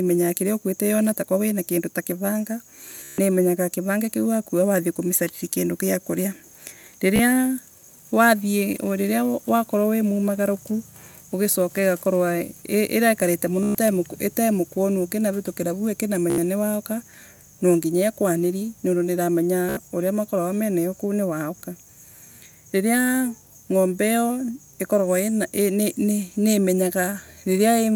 niimenyaga ukithie mugundari, yana takwa wina kindu ta kivanga niimenyaga kivanga kiu wakua wathie kumicarira kindu gia kuria. Riria wathie riria wakorwo wi mumagaruku igakorwo irekarite munoitaimukwonu ukinavitukira vau ikinamenya niwauka, nwanginya ikwanirie nondu niiramenya uria mukoragwa mwinayo kuu niwauka. Riria ng’ombe iyo ikoragwa ina nii koragwa ina riria ii